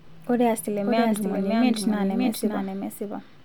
Ore asilimia ntomoni miet na nemesipa